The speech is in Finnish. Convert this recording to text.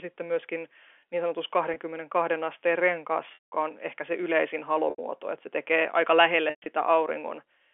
sitten myöskin niin sanotus 22 asteen renkaassa, joka on ehkä se yleisin halomuoto, että se tekee aika lähelle sitä auringon –